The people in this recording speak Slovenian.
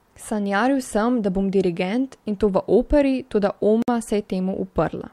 Sanjaril sem, da bom dirigent, in to v operi, toda Oma se je temu uprla.